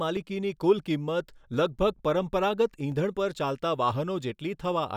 માલિકીની કુલ કિંમત લગભગ પરંપરાગત ઇંધણ પર ચાલતા વાહનો જેટલી થવા